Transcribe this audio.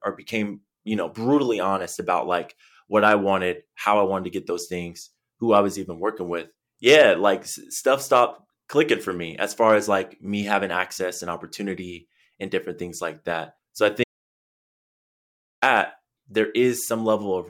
or became, you know, brutally honest about like what I wanted, how I wanted to get those things, who I was even working with, yeah, like stuff stopped clicking for me as far as like me having access and opportunity and different things like that. So I think at, there is some level of